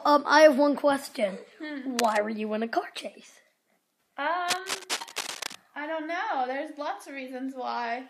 um, I have one question. Hmm. Why were you in a car chase? Um, I don't know. There's lots of reasons why.